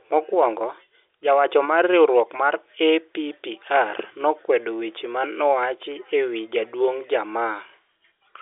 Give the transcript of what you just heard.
Mokwongo, jawacho mar riwrok ma APPR nokwedo weche manowach e wii Jaduong Jammeh.